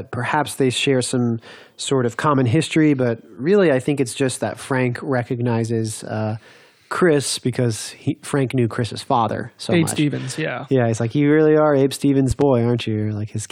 Perhaps they share some sort of common history, but really I think it's just that Frank recognizes uh, Chris because he, Frank knew Chris's father so Abe much. Stevens, yeah. Yeah, he's like, You really are Abe Stevens' boy, aren't you? like his